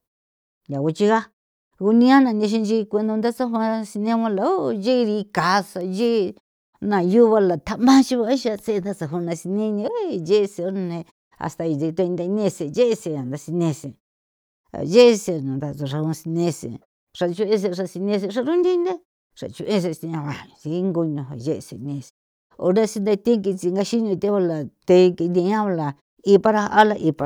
Nda guichiga ngunia na nixi nchi kjue nuntha tsajo'a sinegua la o yeri casa ye na yo ba la thamaxo'e xa tse tasajona ni niu o yese hasta ye the niese yese ntha nese yese ntha thuxrao nese xra chue'se xra sineese xra runchee nthe xra chue'se tsiaoa tsingo yese nese o ratsingi tsi ngaxino tegula thengi ndiabala y para ala y